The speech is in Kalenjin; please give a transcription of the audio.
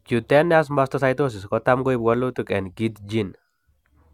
Cutaneous mastocytosis kotam koibu walutik en KIT gene